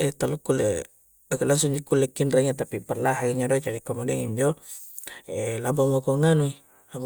e' tallakulle' e' langsungji kulle' kinrang' ya tapi perlahang injo' jadi kamua injo' e' lampa meko nganui' lampa